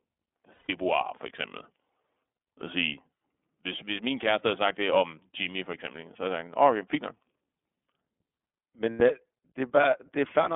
februar, for eksempel at sige, hvis, hvis min kæreste havde sagt det om Jimmy for eksempel, så havde jeg sagt, oh, okay, fint nok. Men hvad, det, er bare, det er fair nok,